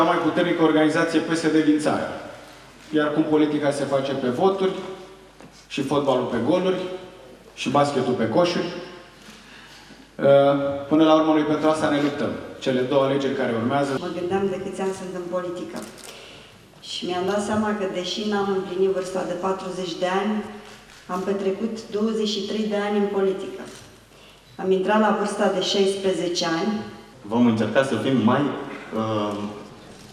mai puternică organizație PSD din țară. Iar cum politica se face pe voturi, și fotbalul pe goluri, și basketul pe coșuri, Uh, până la urmă, noi pentru asta ne luptăm. Cele două alegeri care urmează. Mă gândeam de câți ani sunt în politică. Și mi-am dat seama că, deși n-am împlinit vârsta de 40 de ani, am petrecut 23 de ani în politică. Am intrat la vârsta de 16 ani. Vom încerca să fim mai uh,